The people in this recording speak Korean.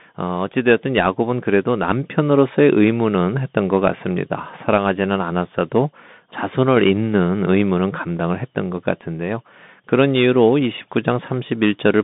어, 어찌되었든 야곱은 그래도 남편으로서의 의무는 했던 것 같습니다. 사랑하지는 않았어도 자손을 잇는 의무는 감당을 했던 것 같은데요. 그런 이유로 29장 31절을